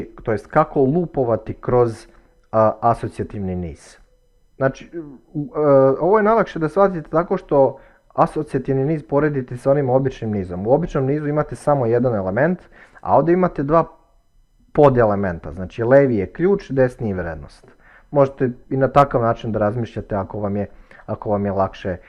to jest kako lupovati kroz uh, asocijativni niz. Znači, e, ovo je najlakše da shvatite tako što asocijativni niz poredite sa onim običnim nizom. U običnom nizu imate samo jedan element, a ovdje imate dva podelementa, znači levi je ključ, desni je vrednost možete i na takav način da razmišljate ako vam je, ako vam je lakše